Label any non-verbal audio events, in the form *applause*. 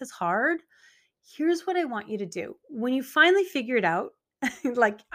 is hard, here's what I want you to do. When you finally figure it out, *laughs* like